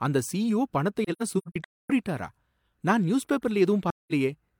அந்த சிஇஓ பணத்தையெல்லாம் சுருட்டிட்டு ஓடிட்டாரா நான் நியூஸ்பேப்பர்ல எதுவும் பார்க்கலயே.